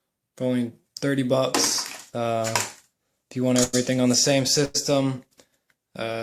for only 30 bucks. Uh, if you want everything on the same system, uh,